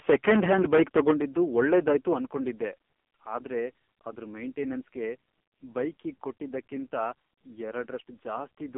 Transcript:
second hand bike ತಗೊಂಡಿದ್ದು ಒಳ್ಳೇದಾಯ್ತು ಅನ್ಕೊಂಡಿದ್ದೆ, ಆದ್ರೆ ಅದ್ರ್ ಮೇಂಟೆನನ್ಸ್ಗೆ ಬೈಕಿಗ್ ಕೊಟ್ಟಿದ್ದಕ್ಕಿಂತ ಎರಡ್ರಷ್ಟ್ ಜಾಸ್ತಿ